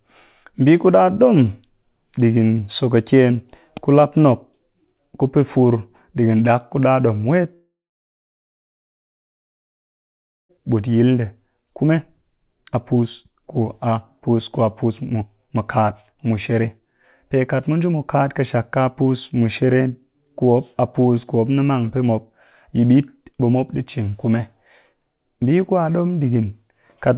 Mbii ku ɗa ɗom ɗigin so kakyen kulap nok ku pɨ fur digin ɗak ku ɗa ɗom wet, ɓut yil ndee, kume a puus ku a puus kwa a puss mu kaat mushere, pe kat mu nji mu kaat ƙɨshak ka puus mushere ku mop a puus ku mop ni mang pɨ mop yi ɓit ɓe mop ɗi cin kume, mbii ku a ɗom digin kat